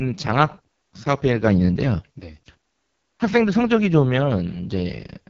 장학 사업회가 있는데요. 네. 학생들 성적이 좋으면 이제